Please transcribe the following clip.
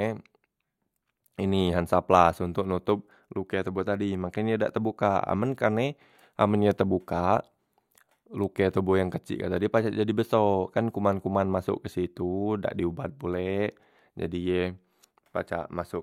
e ini hansaplast ontok notop luke toboh tadi makenye dak tebukak, amen karne amen ye tebukak luke toboh yang kecik kak tadi pacak jadi beso, kan kuman- kuman masok kesitu dak diubat pulek jadi ye pacak masok